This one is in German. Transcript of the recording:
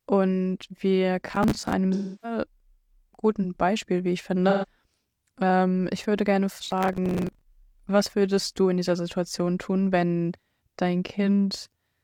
Und wir kamen zu einem guten Beispiel, wie ich finde. Ähm, ich würde gerne fragen, was würdest du in dieser Situation tun, wenn dein Kind